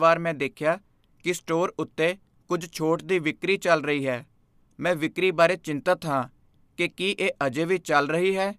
ਮੈਂ ਦੇਖਿਆ ਕਿ ਸਟੋਰ ਉੱਤੇ ਕੁੱਝ ਛੋਟ ਦੀ ਵਿਕਰੀ ਚੱਲ ਰਹੀ ਹੈ। ਮੈਂ ਵਿਕਰੀ ਬਾਰੇ ਚਿੰਤਤ ਹਾਂ ਕਿ ਕੀ ਇਹ ਅਜੇ ਵੀ ਚੱਲ ਰਹੀ ਹੈ